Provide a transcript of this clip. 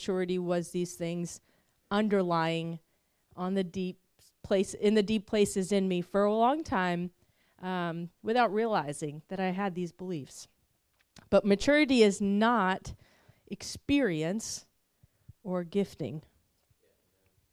maturity was these things underlying on the deep place in the deep places in me for a long time um, without realizing that I had these beliefs. But maturity is not experience or gifting.